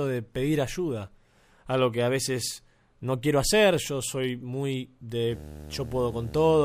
de pedir ayuda, a lo que a veces no quiero hacer, yo soy muy de yo puedo con todo